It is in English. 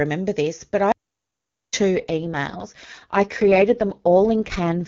remember this, but I 52 emails. I created them all in Canva